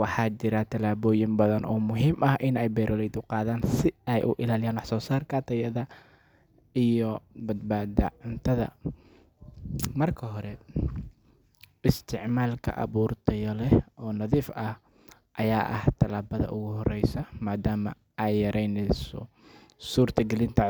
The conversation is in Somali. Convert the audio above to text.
waxaa jira tallaabooyin badan oo muhiim ah oo ay beeraleydu qaadaan si ay u ilaaliyaan wax-soo-saarka, tayada iyo badbaadada cuntada. Marka hore, isticmaalka abuur tayo leh oo nadiif ah ayaa ah tallaabada ugu horreysa, maadaama ay yareynayso suurtagalnimada